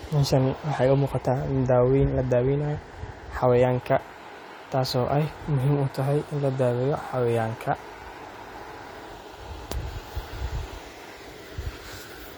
Meeshaani waxay u muuqataa in daaweyn la daaweynaa xawayaanka taas oo aay muhiim utahay iin ladaweyo xawayaanka .